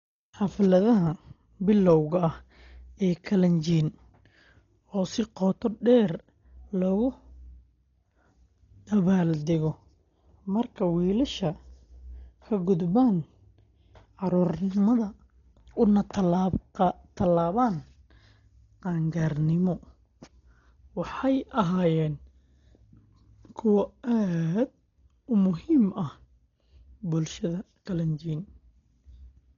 Xafladaha bilowga ah ee Kalenjin, oo si qotodheer loogu dabaaldego marka wiilashu ka gudbaan carruurnimada una tallaabaan qaan-gaarnimo, waxay ahaayeen kuwo aad u muhiim u ah bulshada Kalenjin,